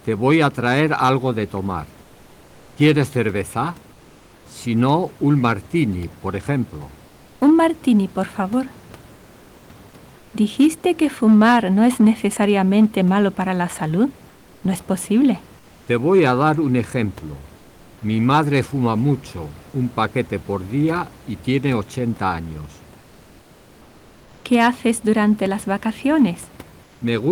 te voy a traer algo de tomar. ¿Quieres cerveza? Si no, un martini, por ejemplo. Un martini, por favor. Dijiste que fumar no es necesariamente malo para la salud. No es posible. Te voy a dar un ejemplo. Mi madre fuma mucho, un paquete por día, y tiene 80 años. ¿Qué haces durante las vacaciones? Me